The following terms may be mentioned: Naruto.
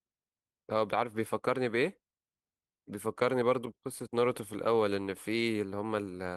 اه بعرف بيفكرني بايه بيفكرني برضو بقصة ناروتو في الأول إن في اللي هم ال-